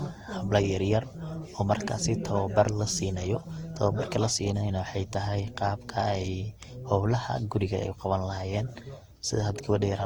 habla yaryar oo markasi tababar la siinayo, tabarka laasinayo waxay tahay qabka ay howlaha guriga uu qaban lahayeen, sida hada gabadha yar